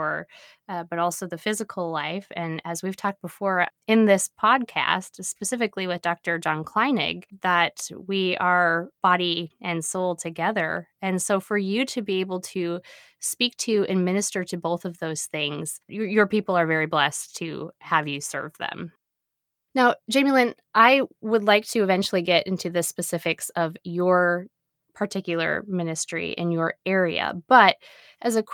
for, uh, but also the physical life. And as we've talked before in this podcast, specifically with Dr. John Kleinig, that we are body and soul together. And so for you to be able to speak to and minister to both of those things, your, your people are very blessed to have you serve them. Now, Jamie Lynn, I would like to eventually get into the specifics of your particular ministry in your area. But as a